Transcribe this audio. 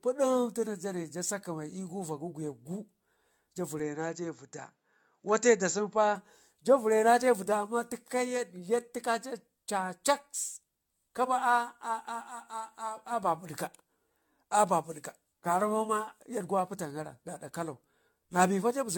pudum tunu jani ja sakəyi l'guua gugguyakgu ja vərre naje vədda wate dasen pa ja vərre naje vidda amma tiƙa yada yada tikaja caccak ka pa a ɓabud ka ɓabud ka yaramma yadgu apitan gara nabefa jabze